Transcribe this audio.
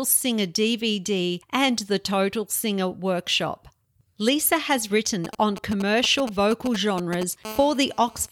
Singer DVD, and the Total Singer Workshop. Lisa has written on commercial vocal genres for the Oxford